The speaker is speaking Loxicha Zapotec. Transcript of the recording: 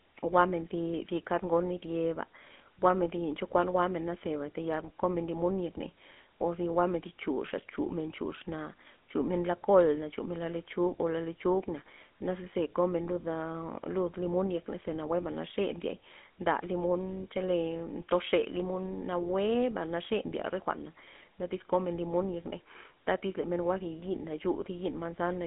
jwa'men thi kad ngon nit yeba jwa'men len chokuan jwa'men za tayal komen limon yekney o jwa'men thi chuxa tu men chux na chumen la kol na chumen la lechug la lechug naze komen lud a limon yek ney ze nawueba xa naxe ndiey nda limon chole ntoxe limon nawueba naxe ndye jwa'na na tyz komen limon yek ney na tyz men jwa' thi yi'na chu thi yi'n manzan